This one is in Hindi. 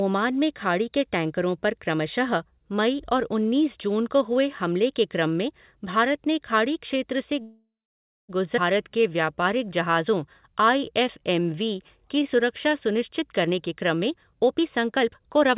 ओमान की खाड़ी में टैंकरों पर क्रमशः मई और उन्नीस जून को हुए हमले के क्रम में भारत ने खाड़ी क्षेत्र से गुजर भारत के व्यापारिक जहाजों आई एफ़ एम वी की सुरक्षा सुनिश्चित करने के क्रम में ओ पी संकल्प को